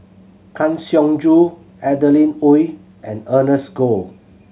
Kang Siong Joo Adeline Ooi and Ernest Goh